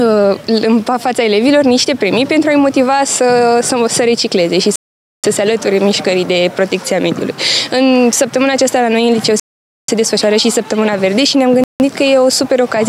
Uh, în fața elevilor niște premii pentru a-i motiva să, să, să recicleze și să se alăture mișcării de protecția mediului. În săptămâna aceasta la noi în liceu se desfășoară și săptămâna verde și ne-am gândit că e o super ocazie